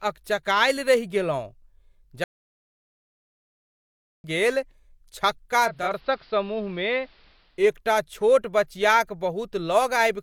अकचकायल रहि गेलहुँ गेल छक्का दर्शक समूहमे एकटा छोट बचियाक बहुत लग आबि